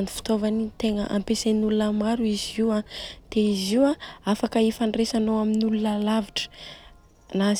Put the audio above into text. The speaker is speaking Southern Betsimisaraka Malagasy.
fitaovana tegna ampiasain'olona maro izy io a. Dia izy io a afaka ifandresanô amin'ny olona lavitra, na ts